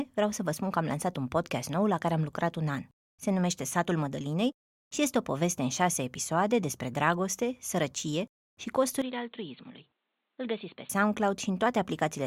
vreau să vă spun că am lansat un podcast nou la care am lucrat un an. Se numește Satul Mădălinei și este o poveste în șase episoade despre dragoste, sărăcie și costurile altruismului. Îl găsiți pe SoundCloud și în toate aplicațiile